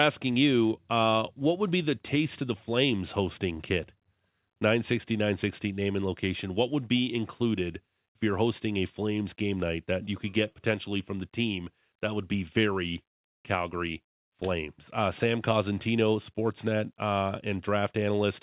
asking you, uh, what would be the Taste of the Flames hosting kit? 960, 960, name and location. What would be included if you're hosting a Flames game night that you could get potentially from the team that would be very Calgary Flames? Uh, Sam Cosentino, Sportsnet uh, and draft analyst,